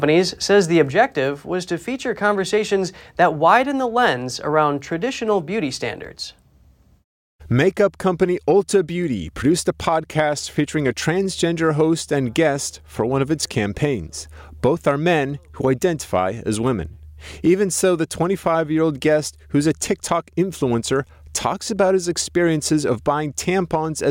companies says the objective was to feature conversations that widen the lens around traditional beauty standards. Makeup company Ulta Beauty produced a podcast featuring a transgender host and guest for one of its campaigns. Both are men who identify as women. Even so, the 25 year old guest, who's a TikTok influencer, talks about his experiences of buying tampons